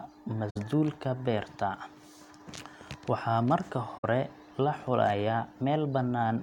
masduulka beerta, waxaa marka hore la xulayaa meel bannaan